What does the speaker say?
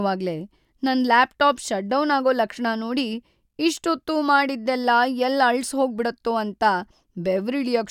ಮಾಡ್ತಿರುವಾಗ್ಲೇ ನನ್ laptop shut ಡೌನಾಗೋ ಲಕ್ಷಣ ನೋಡಿ ಇಷ್ಟೊತ್ತೂ ಮಾಡಿದ್ದೆಲ್ಲ ಎಲ್ಲ್ ಅಳ್ಸ್‌ಹೋಗ್ಬಿಡತ್ತೋ ಅಂತ ಬೆವ್ರಿಳಿಯಕ್‌